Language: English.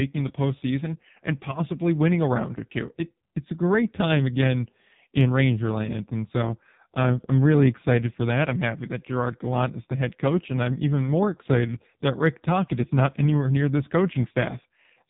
making the postseason and possibly winning a round or two. It it's a great time again in Rangerland, and so I'm uh, I'm really excited for that. I'm happy that Gerard Gallant is the head coach, and I'm even more excited that Rick Tocchet is not anywhere near this coaching staff.